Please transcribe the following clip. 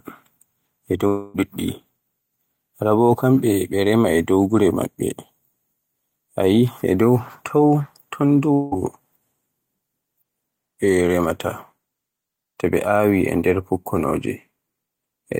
e dungu ɗuɗɗi, raa Bo kamɓe ɓe rema e dew wuro maɓɓe, a yi'i ron dow wuro ɓe remaata, so ɓe awii e nder fukkonoje, e